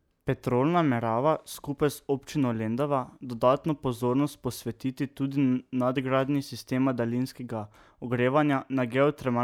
Petrol namerava skupaj z občino Lendava dodatno pozornost posvetiti tudi nadgradnji sistema daljinskega ogrevanja na geotermalno